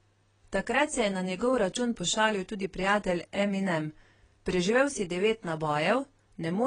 Takrat se je na njegov račun pošalil tudi prijatelj Eminem: 'Preživel si devet nabojev, ne